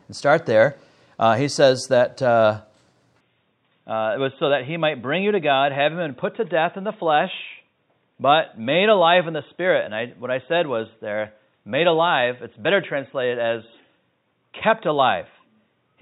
and start there. Uh, he says that uh, uh it was so that he might bring you to God, have him put to death in the flesh but made alive in the Spirit. And I, what I said was there, made alive, it's better translated as kept alive.